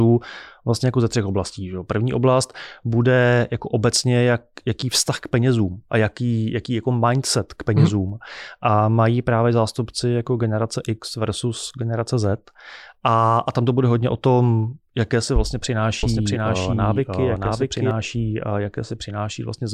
vlastně jako ze třech oblastí. Že? První oblast bude jako obecně, jak, jaký vztah k penězům a jaký, jaký jako mindset k mhm. penězům. Hmm. A mají právě zástupci jako generace X versus generace Z. A, a tam to bude hodně o tom, jaké se vlastně přináší uh, návyky, jaké se přináší, uh, jaké se přináší vlastně